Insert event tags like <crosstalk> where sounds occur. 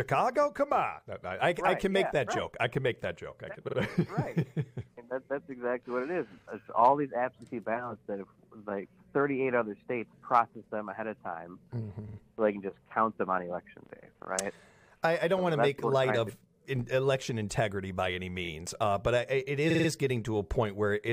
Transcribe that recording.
Chicago? Come on! I, I, right, I can make yeah, that right. joke. I can make that joke. That's, I can. <laughs> right. And that, that's exactly what it is. It's all these absentee ballots that have, like 38 other states process them ahead of time, mm-hmm. so they can just count them on election day. Right. I, I don't so want to make light of in election integrity by any means, uh, but it is getting to a point where it